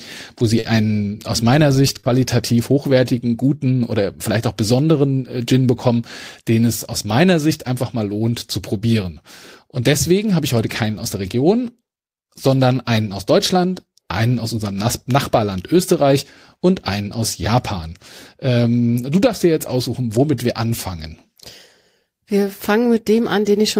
wo sie einen aus meiner Sicht qualitativ hochwertigen, guten oder vielleicht auch besonderen äh, Gin bekommen, den es aus meiner Sicht einfach mal lohnt zu probieren. Und deswegen habe ich heute keinen aus der Region, sondern einen aus Deutschland, einen aus unserem Nachbarland Österreich und einen aus Japan. Ähm, du darfst dir jetzt aussuchen, womit wir anfangen. Wir fangen mit dem an, den ich schon